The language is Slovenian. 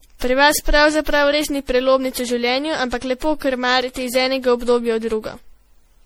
Pri vas pravzaprav res ni prelomnic v življenju, ampak lepo krmarite iz enega obdobja v drugo.